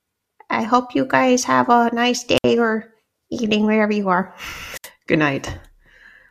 I hope you guys have a nice day or evening wherever you are. Good night.